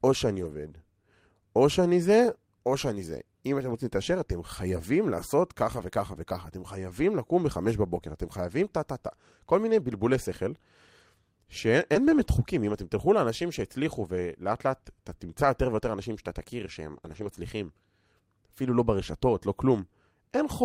או שאני עובד. או שאני זה, או שאני זה. אם אתם רוצים להתעשר, אתם חייבים לעשות ככה וככה וככה. אתם חייבים לקום בחמש בבוקר, אתם חייבים טה-טה-טה. כל מיני בלבולי שכל, שאין באמת חוקים. אם אתם תלכו לאנשים שהצליחו, ולאט לאט אתה תמצא יותר ויותר אנשים שאתה תכיר, שהם אנשים מצליחים, אפילו לא ברשתות, לא כלום. אין חוק,